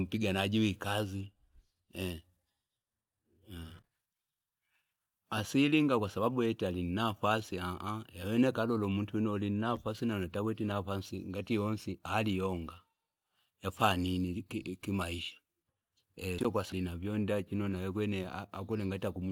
umu piganaji wikazi asilinga eti kwa sababu alini nafasi ah ahwene akatola muntu uno alini nafasi na uno atakweti nafasi ngati yonsi aliyonga yafanine kimaisha pasinavyonda achono nawekwene akole ngati akole akumunya